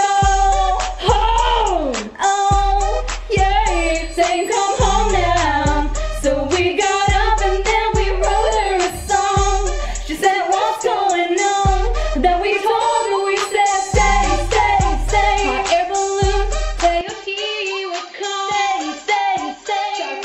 go home. Saying, oh, come home now. So we got up and then we wrote her a song. She said, what's going on? Then we told her we